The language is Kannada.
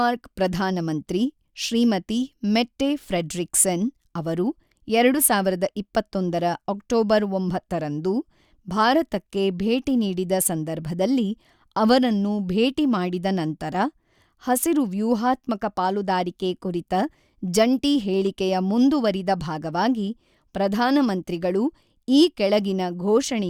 ಪ್ರಧಾನಮಂತ್ರಿ ಶ್ರೀಮತಿ ಮೆಟ್ಟೆ ಫ್ರೆಡೆರಿಕ್ಸೆನ್ ಅವರು ಎಋಡು ಸಾವಿರದ ಇಪ್ಪತ್ತೊಂದರ ಅಕ್ಟೋಬರ್ ಒಂಬತ್ತರಂದು ಭಾರತಕ್ಕೆ ಭೇಟಿ ನೀಡಿದ ಸಂದರ್ಭದಲ್ಲಿ ಅವರನ್ನು ಭೇಟಿ ಮಾಡಿದ ನಂತರ, ಹಸಿರು ವ್ಯೂಹಾತ್ಮಕ ಪಾಲುದಾರಿಕೆ ಕುರಿತ ಜಂಟಿ ಹೇಳಿಕೆಯ ಮುಂದುವರಿದ ಭಾಗವಾಗಿ, ಪ್ರಧಾನ ಮಂತ್ರಿಗಳು ಈ ಕೆಳಗಿನ ಘೋಷಣೆಯನ್ನು